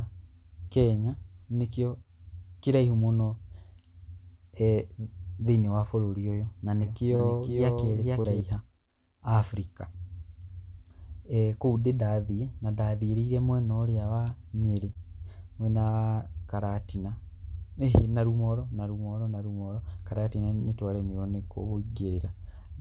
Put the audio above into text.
Kenya nĩkĩo kĩraihũ mũno he thĩinĩ wa bũrũri ũyũ nanĩkĩo gĩakerĩ kũraiha Africa. Kũu ndĩ ndathiĩ na ndathiĩrĩire mwena ũrĩa wa Nyeri, mwena wa Karatina. Ĩhĩ, Narumoru, Narumoru, Karatina nĩtwaremirũo nĩ kũingĩrĩra.